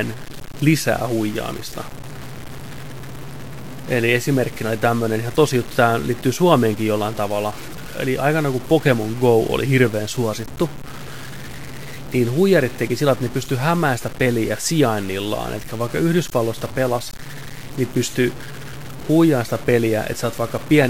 lisää huijaamista. Eli esimerkkinä oli tämmöinen ihan tosi juttu, tämä liittyy Suomeenkin jollain tavalla. Eli aikana kun Pokemon Go oli hirveän suosittu, niin huijarit teki sillä, että ne pystyi hämäästä peliä sijainnillaan. Eli vaikka Yhdysvalloista pelas, niin pystyy huijaan sitä peliä, että sä oot vaikka pienessä